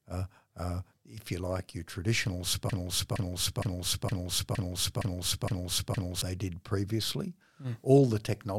uh, uh if you like, your traditional spies they did previously. Mm. All the technology